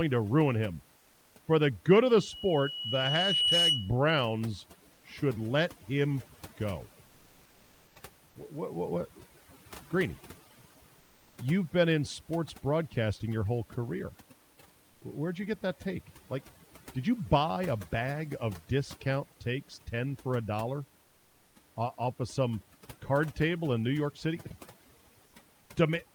to ruin him. For the good of the sport, the hashtag Browns should let him go. What, what, what, Greeny, you've been in sports broadcasting your whole career. Where'd you get that take? Like, did you buy a bag of discount takes, 10 for a dollar, uh, off of some card table in New York City? Demand,